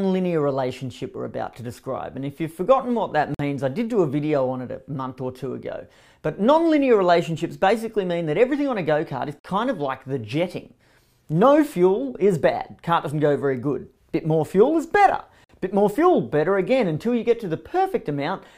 non-linear relationship we're about to describe, and if you've forgotten what that means, I did do a video on it a month or two ago. But non-linear relationships basically mean that everything on a go-kart is kind of like the jetting. No fuel is bad, kart doesn't go very good. Bit more fuel is better. Bit more fuel, better again, until you get to the perfect amount